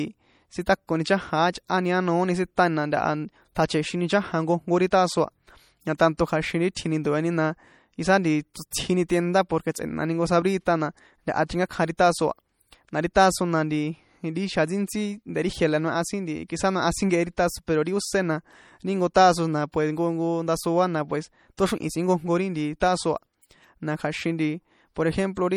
tsítakoni chajan á yꞌá ni á noóni tsítani na ntaha tjache̱xini chajan nkojnko ri tazo a tanto kja̱xin ri tji̱ni ndoe̱ni na quizá tsjini tienda porque tsꞌe̱nani sabrita na ntaha tinkákjan ri tazo a na ri tazo na nti ri xjan ntsíntsí de ri ijie na quizá noeha sin nkehe ri tazo pero ri ósé na ri jnko tazo na pue jnko jnko ndasoana pues tóxrihi̱n sin jnkojnko ri nti tazo a na kja̱xin nti por ejemplo ri